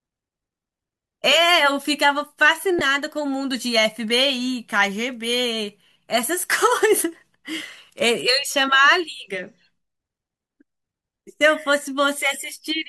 É, eu ficava fascinada com o mundo de FBI, KGB, essas coisas. Ele ele chama A Liga. Se eu fosse você, assistiria.